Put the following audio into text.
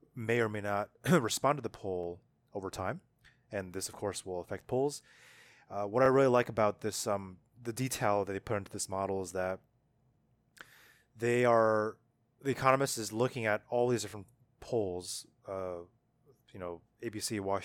may or may not respond to the poll over time, and this, of course, will affect polls. Uh, what I really like about this, um, the detail that they put into this model is that they are the economist is looking at all these different polls, uh, you know, ABC, Washington